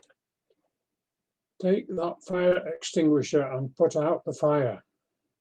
Take that fire extinguisher and put out the fire!